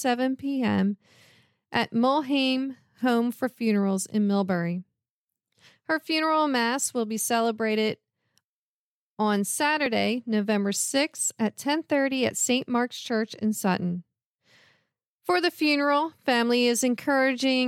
7 p.m. at Mulheim Home for Funerals in Millbury. Her funeral mass will be celebrated on Saturday, November 6th at 10:30 at St. Mark's Church in Sutton. For the funeral, family is encouraging